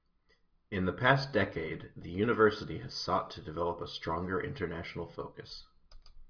In the past decade, the university has sought to develop a stronger international focus.